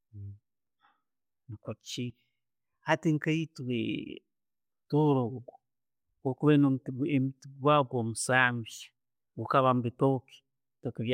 hati nkaitwe kunno tooro okaaba no musambya kukaba omubitooke,